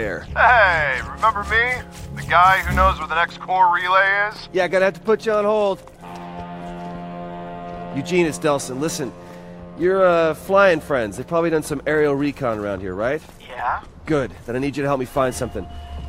where? Hey, remember me? The guy who knows where the next core relay is? Yeah, gonna have to put you on hold. Eugene, it's Delsin. Listen, you're uh, flying friends. They've probably done some aerial recon around here, right? Yeah. Good. Then I need you to help me find something.